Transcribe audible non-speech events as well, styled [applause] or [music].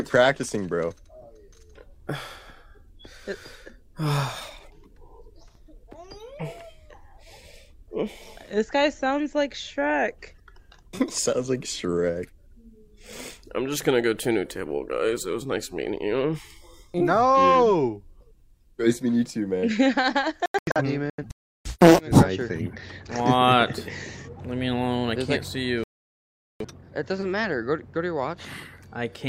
keep practicing, bro. This guy sounds like Shrek. [laughs] sounds like Shrek. I'm just gonna go to a new table, guys. It was nice meeting you. No! Dude. [laughs] Nice meeting you too, man. [laughs] Peace out, demon. I think. What? Leave me alone. I There's can't like... see you. It doesn't matter. Go to, go to your watch. I